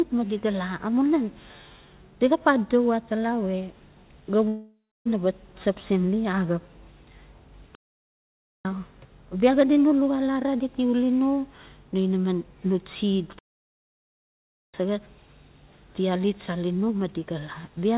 ma di ga la amuina di xap adodo we atala we xa robo chap sin di axap. bia xadi no luxal arara di ti oli no, no inaman, no chi chaxo ti alet chalii no ma di ga la. Bia